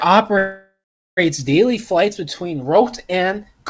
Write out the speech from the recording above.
Operates daily flights between Rote and